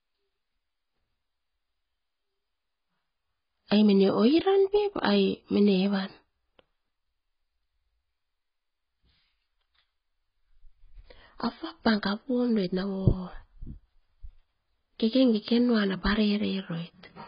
Ai mine oiran pep, ai mine evan? Apuap pam kapuom roit nau o, keken keken nan apare reroit,